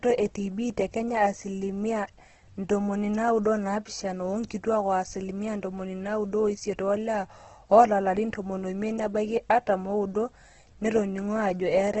e tb te kenya, asilimia 97% oonkituaak o asilimia 98% oolewa ooata ilarin tomon oimiet nebaiki artam ooudo netoning'o ajo eetai